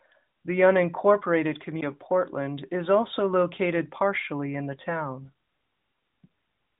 The unincorporated community of Portland is also located partially in the town.